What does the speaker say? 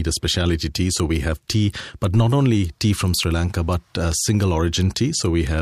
a specialty tea, so we have tea, but not only tea from Sri Lanka, but uh, single origin tea. So we have